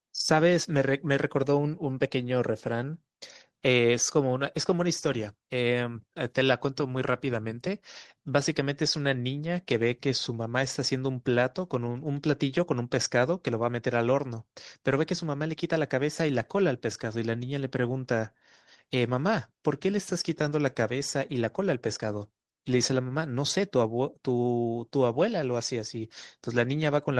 Sabes, me, re- me recordó un, un pequeño refrán. eh, es como una, es como una historia. em, eh, te la cuento muy rápidamente. Básicamente es una niña que ve que su mamá está haciendo un plato con un, un platillo con un pescado que lo va a meter al horno, pero ve que su mamá le quita la cabeza y la cola al pescado y la niña le pregunta. Eh, mamá, ¿por qué le estás quitando la cabeza y la cola al pescado? Y le dice la mamá, no sé, tu abue- tu, tu abuela lo hacía así. Entonces la niña va con la